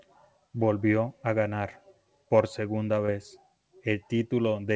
Volvió a ganar, por segunda vez, el título